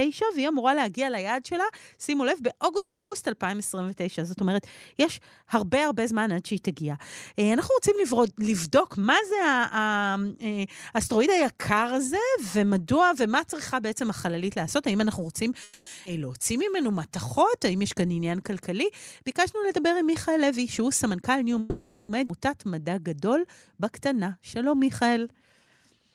9, והיא אמורה להגיע ליעד שלה, שימו לב, באוגוסט 2029. זאת אומרת, יש הרבה הרבה זמן עד שהיא תגיע. אה, אנחנו רוצים לברוד, לבדוק מה זה האסטרואיד היקר הזה, ומדוע ומה צריכה בעצם החללית לעשות. האם אנחנו רוצים להוציא ממנו מתכות? האם יש כאן עניין כלכלי? ביקשנו לדבר עם מיכאל לוי, שהוא סמנכ"ל ניו-מדיה עמותת מדע גדול. הגדול בקטנה. שלום, מיכאל.